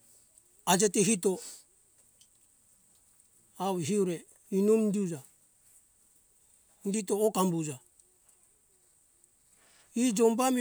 ajeti hito awe hiure inumu indi iuja indito oh kambuja e jombu